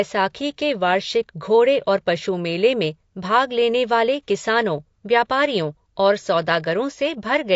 बैसाखी के वार्षिक घोड़े और पशु मेले में भाग लेने वाले किसानों, व्यापारियों और सौदागरों से भर